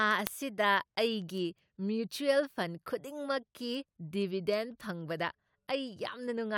ꯑꯁꯤꯗ ꯑꯩꯒꯤ mutual fund ꯈꯨꯗꯤꯡꯃꯛꯀꯤ ꯗꯤꯚꯤꯗꯦꯟ꯭ꯗ ꯐꯪꯕꯗ ꯑꯩ ꯌꯥꯝꯅ